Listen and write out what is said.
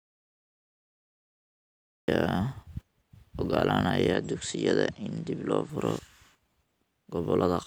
ayaa u oggolaanaya dugsiyada in dib loo furo gobollada